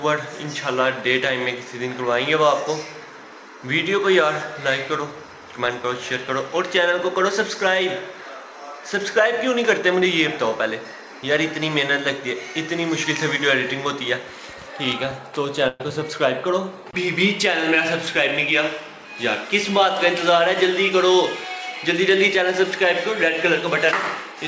tour in day time में किसी दिन करवाएंगे वो आपको वीडियो को यार लाइक करो कमेंट करो शेयर करो और चैनल को करो सब्सक्राइब सब्सक्राइब क्यों नहीं करते मुझे ये बताओ पहले यार इतनी मेहनत लगती है इतनी मुश्किल से वीडियो एडिटिंग होती है ठीक है तो चैनल को सब्सक्राइब करो भी भी चैनल मेरा सब्सक्राइब नहीं किया यार किस बात का इंतज़ार है जल्दी करो जल्दी जल्दी चैनल सब्सक्राइब करो रेड कलर का बटन